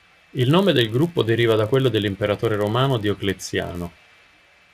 Il nome del gruppo deriva da quello dell'imperatore romano Diocleziano.